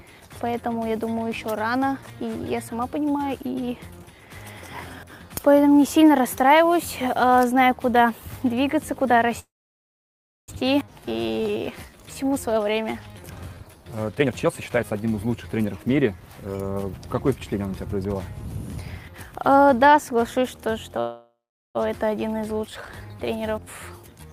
поэтому, я думаю, еще рано, и я сама понимаю, и поэтому не сильно расстраиваюсь, а, зная куда двигаться, куда расти, и всему свое время. Э, тренер Челси считается одним из лучших тренеров в мире. Э, какое впечатление он на тебя произвела? Э, да, соглашусь, что, что это один из лучших тренеров